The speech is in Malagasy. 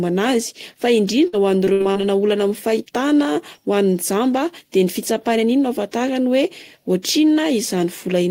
azy. Fa indrindra ho an'ireo manana olana amin'ny fahitana, ho an'ny jamba dia ny fitsapany an'iny no afatarany hoe ohatrinona izany vola eny